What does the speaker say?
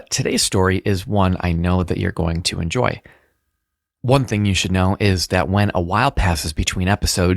today's story is one I know that you're going to enjoy. One thing you should know is that when a while passes between episodes,